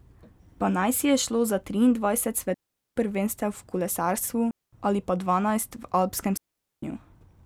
Pa naj si je šlo za triindvajset prvenstev v kolesarstvu ali pa dvanajst v alpskem